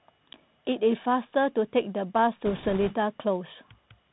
it is faster to take the bus to Seletar Close